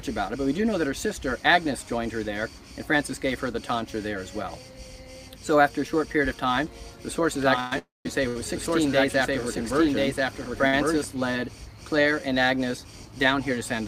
about it, but we do know that her sister, Agnes, joined her there, and Francis gave her the tonsure there as well. So after a short period of time, the sources actually say it was 16 days after her conversion, Francis led Clare and Agnes down here to San